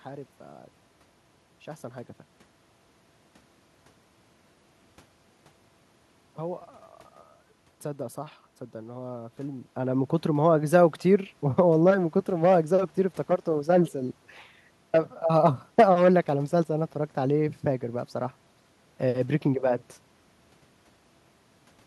فمش احسن حاجة فاهم هو تصدق صح تصدق ان هو فيلم انا من كتر ما هو اجزاءه كتير والله من كتر ما هو اجزاءه كتير افتكرته مسلسل أب- اقول لك على مسلسل انا اتفرجت عليه فاجر بقى بصراحة بريكنج باد